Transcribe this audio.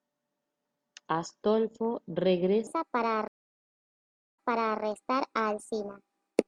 Astolfo regresa para arrestar a Alcina.